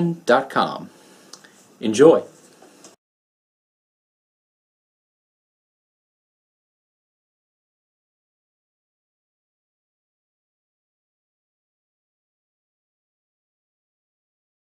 Enjoy!